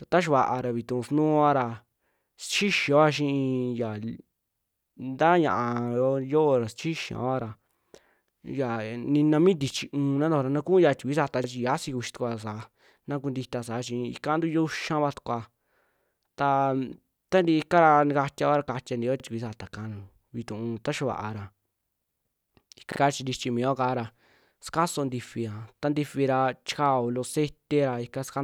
taxaava'a vituu sinuuoa ra sixixioa xii yaaa ntaa ña'ao yoo ra sixixioa ra, ya nina mii ntichii u'un na ntojo ra nakuu ntii mi tikuii sataa chi saxii kuxitukuaasa na kuntita saa chi ika ntuu xiuyia tukua taa tantii ikaa ra, ntakatiaoa kaatia ntiiyo tikui sataaka ra vituu ta xaa va'ara ika chintichimioa kaara sxikasuuo ntifia, taa ntifi chikao loo ceteea ika sikanao